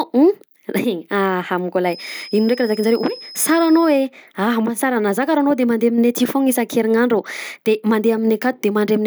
oh hein ha moko ah lahy ino ndreky zakainjareo? Oy! Sara anao ah mba sara anao raha zah karanao de mandeha aminay aty foagna isan-kerinandro de mandeha aminay akato de mandry aminay